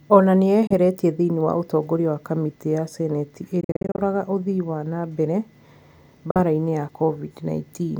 Ona nieheritie thiinie wa utongoria wa kamiti ya seneti iria iroraga uthii wa nambere mbara-ini ya Covid-19.